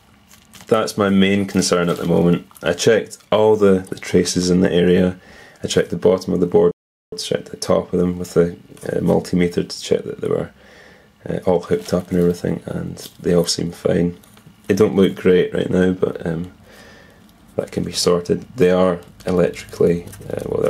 that's my main concern at the moment. I checked all the, the traces in the area. I checked the bottom of the board. checked the top of them with the uh, multimeter to check that they were uh, all hooked up and everything, and they all seem fine. They don't look great right now, but um, that can be sorted. They are electrically, uh, well, they